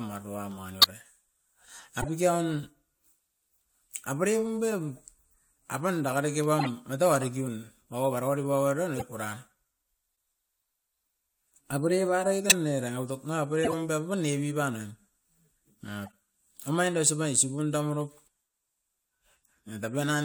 maroam mani oire. Abuti aon avere aonde apan dake dake pam, matau a dekeun awau arauari waueren e puran, avere paroit tan eran oi toknabererung taup pan epip panang. Na omain de supai supunda morop adapenandan